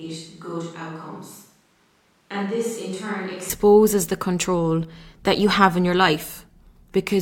good outcomes. And this in turn exposes the control that you have in your life because